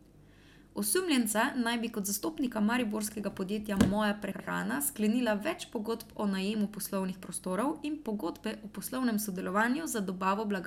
Osumljenca naj bi kot zastopnika mariborskega podjetja Moja prehrana sklenila več pogodb o najemu poslovnih prostorov in pogodbe o poslovnem sodelovanju za dobavo